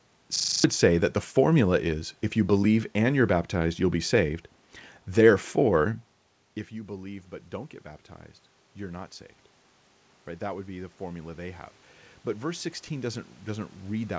would say that the formula is if you believe and you're baptized, you'll be saved. Therefore, if you believe but don't get baptized, you're not saved. Right? That would be the formula they have. But verse 16 doesn't doesn't read that way,